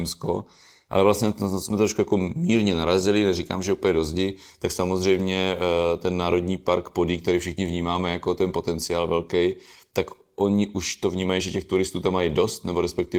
Znojemsko. Ale vlastně to jsme trošku jako mírně narazili, neříkám, že úplně dozdi, tak samozřejmě eh, ten Národní park Podí, který všichni vnímáme jako ten potenciál velký, tak oni už to vnímají, že těch turistů tam mají dost, nebo respektive